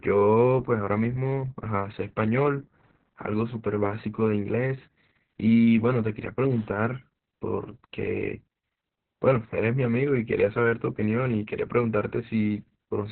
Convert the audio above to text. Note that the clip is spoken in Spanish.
yo pues ahora mismo, ajá, sé español, algo súper básico de inglés. Y bueno, te quería preguntar, porque, bueno, eres mi amigo y quería saber tu opinión y quería preguntarte si conoces